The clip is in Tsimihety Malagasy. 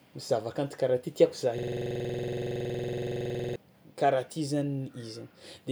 zavakanto karaha ty tiàko za karaha ty zany iziny,